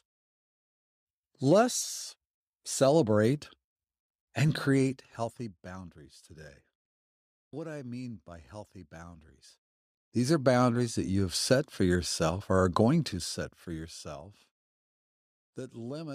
Let's celebrate and create healthy boundaries today. What I mean by healthy boundaries, these are boundaries that you have set for yourself or are going to set for yourself that limit